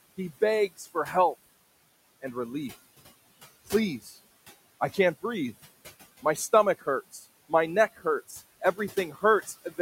He begs for help and relief. Please, I can't breathe. My stomach hurts. My neck hurts. Everything hurts. They're